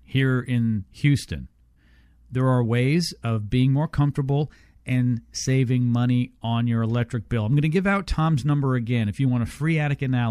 here in Houston, there are ways of being more comfortable and saving money on your electric bill. I'm going to give out Tom's number again if you want a free attic